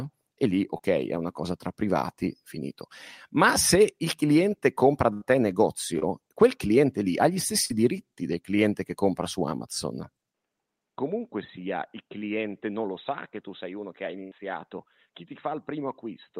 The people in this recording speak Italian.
e lì, ok, è una cosa tra privati, finito. Ma se il cliente compra da te negozio, quel cliente lì ha gli stessi diritti del cliente che compra su Amazon comunque sia il cliente non lo sa che tu sei uno che ha iniziato, chi ti fa il primo acquisto è uno